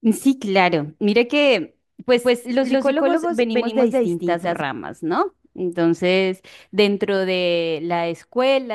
Sí, claro. Mira que, pues, los psicólogos venimos de distintas ramas, ¿no? Entonces, dentro de la escuela